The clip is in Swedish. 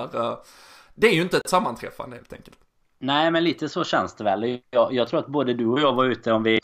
här. det är ju inte ett sammanträffande helt enkelt. Nej, men lite så känns det väl. Jag, jag, tror att både du och jag var ute, om vi